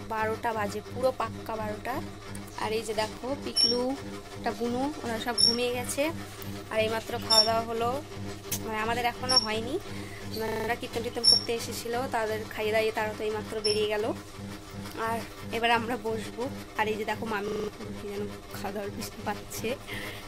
বারোটা বাজে পুরো পাক্কা বারোটা আর এই যে দেখো পিকলু একটা বুনু ওনারা সব ঘুমিয়ে গেছে আর এইমাত্র খাওয়া দাওয়া হলো মানে আমাদের এখনও হয়নি মানে যারা কীর্তন টীর্তন করতে এসেছিলো তাদের খাইয়ে দাইয়ে তারা তো এইমাত্র বেরিয়ে গেল আর এবার আমরা বসবো আর এই যে দেখো মামিরা এখন কি যেন খাওয়া দাওয়ার বৃষ্টি পাচ্ছে